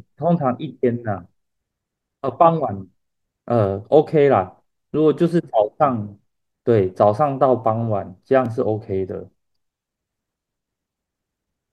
通常一天呢、呃，傍晚，呃，OK 啦，如果就是早上，对，早上到傍晚，这样是 OK 的。